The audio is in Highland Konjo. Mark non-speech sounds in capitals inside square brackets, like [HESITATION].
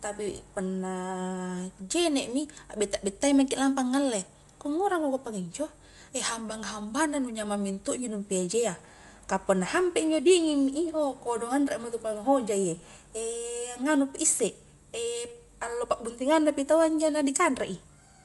tapi punna jene' mi, akbetta-bettaing maki lampa ngale, ku ngura kukua pakinjo, [HESITATION] hambang-hambang na nu nyamang mento injo dumpi ejayya, ka punna hampe injo dinging mi i, ou kodong anre mo intu pole anghojaie, [HESITATION] angnganu pi isse [HESITATION] allo pa'buntingang na pi taua injo na di kanre i.